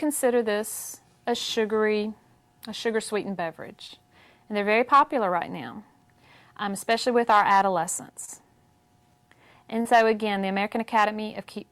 consider this a sugary, a sugar sweetened beverage. And they're very popular right now, um, especially with our adolescents. And so, again, the American Academy of,